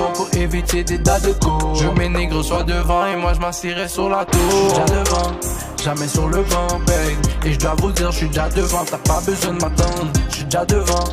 pour éviter des dates de cours. Je veux mes négros devant et moi je m'assirai sur la tour. devant jamais sur le vent babe. Et je dois vous dire, je suis déjà devant, t'as pas besoin de m'attendre, je suis déjà devant.